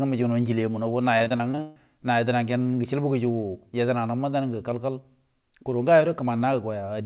yo mun iyiligon yedena nge na ydenan ngen ecilbu gumu yedena ramma gujige kal kalri kimani nagugo ya